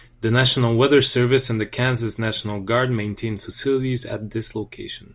The National Weather Service and the Kansas National Guard maintain facilities at this location.